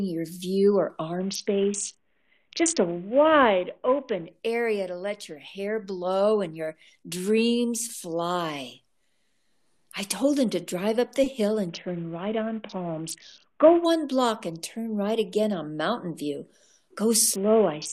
your view or arm space? Just a wide open area to let your hair blow and your dreams fly. I told him to drive up the hill and turn right on Palms. Go one block and turn right again on Mountain View. Go slow, I